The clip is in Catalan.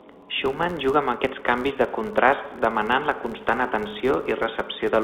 Schumann juga amb aquests canvis de contrasts demanant la constant atenció i recepció de